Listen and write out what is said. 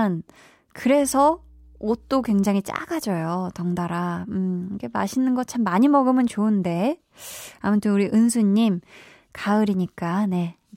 그래서 옷도 굉장히 작아져요. 덩달아. 음, 이게 맛있는 거 참 많이 먹으면 좋은데. 아무튼 우리 은수님, 가을이니까, 네,